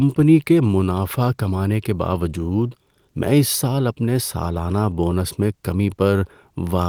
company کے منافع کمانے کے باوجود، میں اس سال اپنے سالانہ بونس میں کمی پر